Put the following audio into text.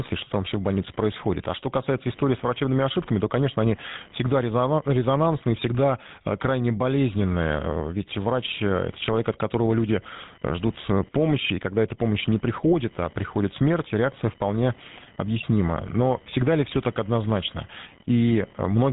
и что там вообще в больнице происходит. А что касается истории с врачебными ошибками, то, конечно, они всегда резонансные, всегда крайне болезненные. Ведь врач — это человек, от которого люди ждут помощи, и когда эта помощь не приходит, а приходит смерть, реакция вполне объяснима. Но всегда ли все так однозначно? И э, многие